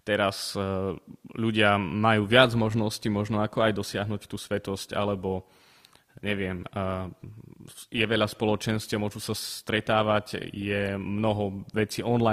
teraz e, ľudia majú viac možností možno ako aj dosiahnuť tú svetosť, alebo neviem, e, je veľa spoločenstiev, môžu sa stretávať, je mnoho vecí online